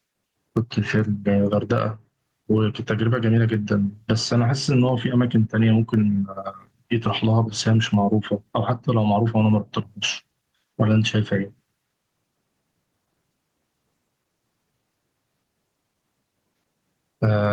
كنت في الغردقه وكانت تجربه جميله جدا بس انا حاسس ان هو في اماكن تانية ممكن يطرح لها بس هي مش معروفه او حتى لو معروفه وانا ما رحتهاش ولا انت شايفه ايه